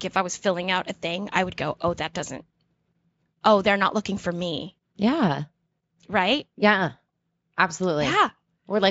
if I was filling out a thing, I would go, oh, that doesn't, oh, they're not looking for me. Yeah. Right? Yeah. Absolutely. Yeah. We're like,